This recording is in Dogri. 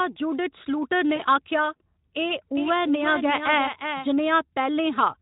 जूडिथ स्लूटर ने आखेआ, एह्‌‌ उ'ऐ नेहा गै ऐ जनेहा पैह्‌लें हा,